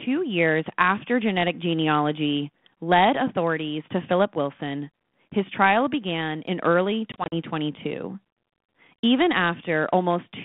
two years after genetic genealogy led authorities to Philip Wilson, his trial began in early 2022. Even after almost